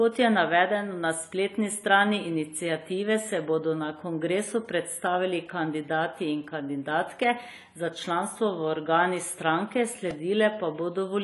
Kot je navedeno na spletni strani iniciative, se bodo nato kongresu predstavili kandidati in kandidatke za članstvo v organih stranke, sledile pa bodo